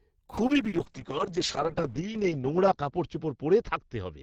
খুবই বিরক্তিকর যে, সারাটা দিন এই নোংরা কাপড়চোপড় পরে থাকতে হবে।